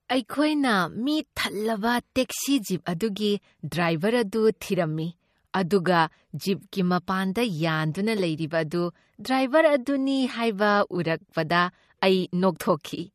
ꯑꯩꯈꯣꯏꯅ ꯃꯤ ꯊꯜꯂꯕ ꯇꯦꯛꯁꯤ ꯖꯤꯞ ꯑꯗꯨꯒꯤ ꯗ꯭ꯔꯥꯏꯕꯔ ꯑꯗꯨ ꯊꯤꯔꯝꯃꯤ ꯑꯗꯨꯒ ꯖꯤꯞꯀꯤ ꯃꯄꯥꯟꯗ ꯌꯥꯟꯗꯨꯅ ꯂꯩꯔꯤꯕ ꯑꯗꯨ ꯗ꯭ꯔꯥꯏꯕꯔ ꯑꯗꯨꯅꯤ ꯍꯥꯏꯕ ꯎꯔꯛꯕꯗ ꯑꯩ ꯅꯣꯛꯊꯣꯛꯈꯤ꯫